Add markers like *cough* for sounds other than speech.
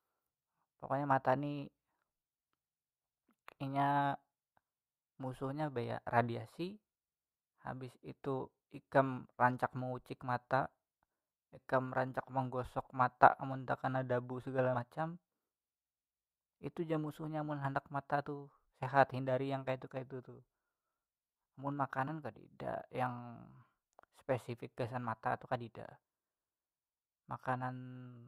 pokoknya mata ni *hesitation* inya musuhnya baya radiasi habis itu ikam rancak mangucik mata ikam rancak manggosok mata amun tekana dabu segala macam itu ja musuhnya mun handak mata tu sehat hindari yang kaitu kaitu tuh mun makanan kadada yang spesifik gasan mata tu kadada makanan. *hesitation*